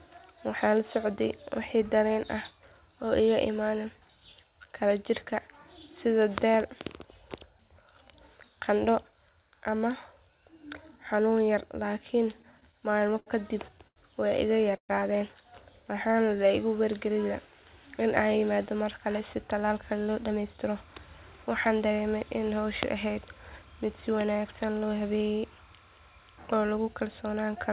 waxaan la socday wixii dareen ah oo iiga imaan kara jirka sida daal qandho ama xanuun yar laakiin maalmo kadib way iga yaraadeen waxaana la igu wargeliyay in aan yimaado markale si tallaal kale loo dhameystiro waxaan dareemay in howshu ahayd mid si wanaagsan loo habeeyay oo lagu kalsoonaan